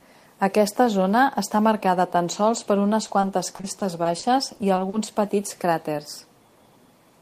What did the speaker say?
Aquesta zona està marcada tan sols per unes quantes crestes baixes i alguns petits cràters.